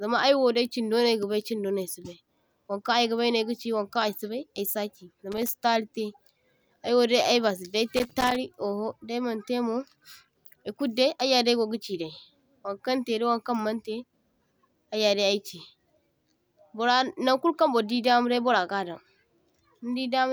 zama aywodai chindaino aygabai chindaino aysibai, wankaŋ aygabai no ay gachi wankaŋ aysibai ay sachi, zama aysi taritai ay wodai ay basi daitai tari oho daimaŋ taimo e’kuldai ay yadai gogachidai, wankan tai dawankaŋ mantai ay yadai aychi, burra naŋ kulukaŋ burdi damadai kulu burra gadaŋ, dindi dama